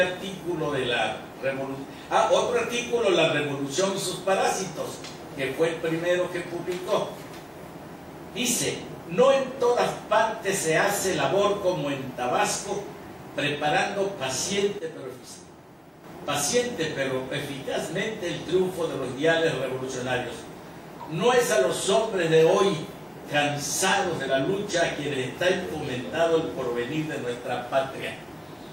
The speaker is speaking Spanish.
artículo de la Revolución, ah, otro artículo, La Revolución y sus Parásitos, que fue el primero que publicó, Dice, no en todas partes se hace labor como en Tabasco, preparando paciente pero, paciente pero eficazmente el triunfo de los diales revolucionarios. No es a los hombres de hoy, cansados de la lucha, a quienes está encomendado el porvenir de nuestra patria.